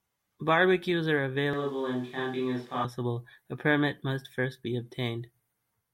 Barbecues are available and camping is possible - a permit must first be obtained.